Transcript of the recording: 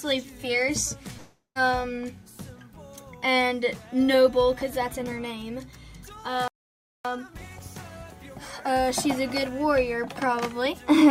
fierce um, and noble because that's in her name. Um, uh, she's a good warrior probably. um,